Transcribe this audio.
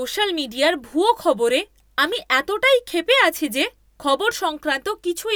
social মিডিয়ার ভুয়ো খবরে আমি এতটাই ক্ষেপে আছি যে খবর সংক্রান্ত কিছুই